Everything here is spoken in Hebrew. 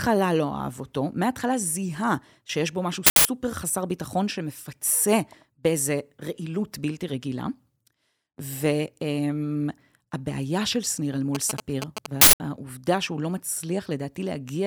לא אהב אותו, מההתחלה זיהה שיש בו משהו סופר חסר ביטחון שמפצה באיזה רעילות בלתי רגילה. והבעיה של שניר אל מול ספיר, והעובדה שהוא לא מצליח לדעתי להגיע